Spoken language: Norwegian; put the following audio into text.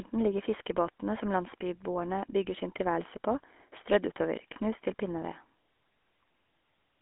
ligger fiskebåtene som landsbyboerne bygger sin tilværelse på, strødd utover, knust til pinneved.